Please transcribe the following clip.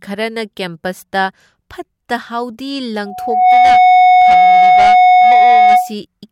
ꯈꯔꯅ ꯀꯦꯝꯄꯁꯇ ꯐꯠꯇ ꯍꯥꯎꯗꯤ ꯂꯪꯊꯣꯛꯇꯨꯅ ꯊꯝꯂꯤꯕ ꯃꯋꯣꯡ ꯑꯁꯤ